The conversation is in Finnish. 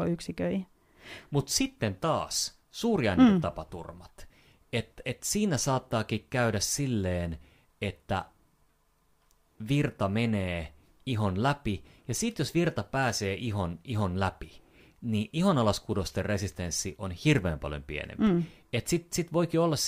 yksiköihin. Mutta sitten taas suuria mm. tapaturmat. Et, et siinä saattaakin käydä silleen, että virta menee ihon läpi, ja sitten jos virta pääsee ihon, ihon läpi, niin ihon alaskudosten resistenssi on hirveän paljon pienempi. Mm. Että sitten sit voikin olla